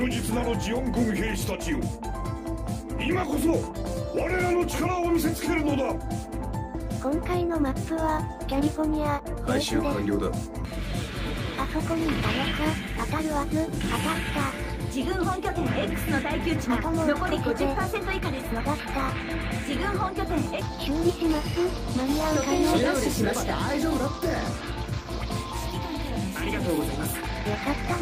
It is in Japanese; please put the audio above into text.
実なのジオン軍兵士たちよ今こそ我らの力を見せつけるのだ今回のマップはキャリフォニア回収完了だあそこにいたのか当たるわず当たった自軍本拠点 X の耐久値が残り50%以下です分かった自軍本拠点 X 修理します間に合うかな修しました大丈夫だってありがとうございますよかった